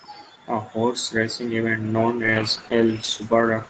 A horse racing event known as Al Zubarah